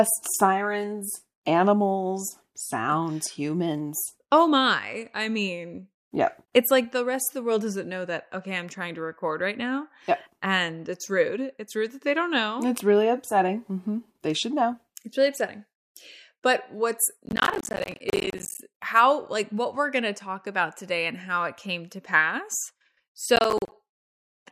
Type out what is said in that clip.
Just sirens, animals, sounds, humans. Oh my. I mean, yeah. It's like the rest of the world doesn't know that, okay, I'm trying to record right now. Yeah. And it's rude. It's rude that they don't know. It's really upsetting. Mm-hmm. They should know. It's really upsetting. But what's not upsetting is how, like, what we're going to talk about today and how it came to pass. So